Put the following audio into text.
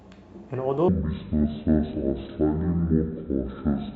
and although businesses are slightly more cautious